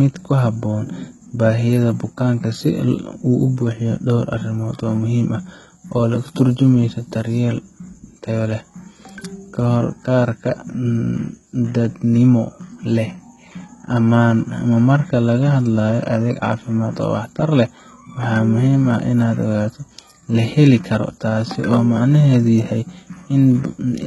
mid ku habboon baahiyaha bukaanka marka uu buuxiyo dhowr astaamood oo muhiim ah oo ka turjumaya daryeel tayo leh, la heli karo, dadnimo leh, iyo mid ammaan ah. Marka laga hadlayo adeeg caafimaad oo waxtar leh, waa inuu ahaadaa mid: La heli karo, taasoo micnaheedu yahay